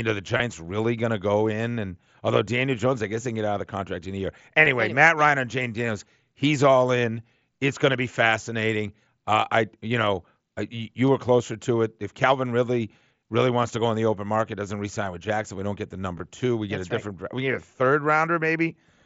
are the Giants really going to go in? And although Daniel Jones, I guess they can get out of the contract in a year. Anyway, anyway. Matt Ryan on Jayden Daniels, he's all in. It's going to be fascinating. Uh, I, you know, uh, you were closer to it. If Calvin Ridley really wants to go in the open market, doesn't resign with Jackson, we don't get the number two. We get That's a different. Right. We get a third rounder, maybe